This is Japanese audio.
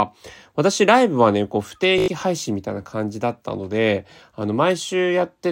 私ライブはね、こう不定期配信みたいな感じだったので、あの、毎週やって